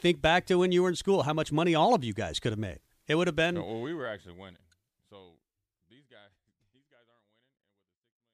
think back to when you were in school, how much money all of you guys could have made. It would have been. Well, we were actually winning, so these guys these guys aren't winning, and with a six million